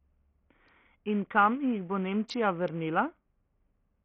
In kam jih bo Nemčija vrnila?